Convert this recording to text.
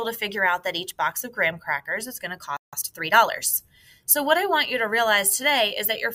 to figure out that each box of graham crackers is going to cost $3. So, what I want you to realize today is that your